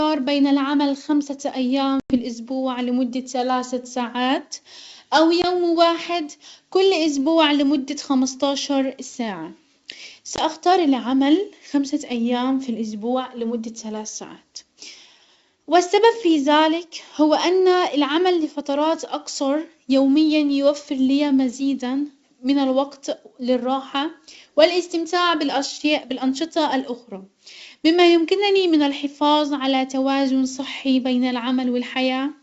بين العمل خمسة ايام الاسبوع لمدة سلاسة ساعات او يوم واحد كل اسبوع لمدة خمستاشر ساعة، ساختار العمل خمسة ايام في الاسبوع لمدة سلاس ساعات، والسبب في ذلك هو ان العمل لفترات اقصر يوميا يوفر لي مزيدا من الوقت للراحة والاستمتاع بالاشياء-بالانشطة الاخرى، بما يمكنني من الحفاظ على توازن صحي بين العمل والحياة،